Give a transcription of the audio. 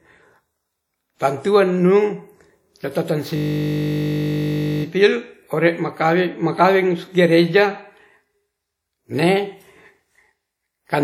tantuannu catatan sipil ore makaweng gereja nee